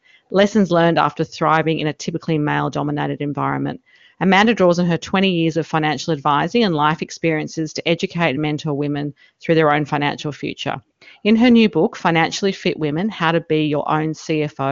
lessons learned after thriving in a typically male dominated environment, Amanda draws on her 20 years of financial advising and life experiences to educate and mentor women through their own financial future. In her new book, Financially Fit Women How to Be Your Own CFO,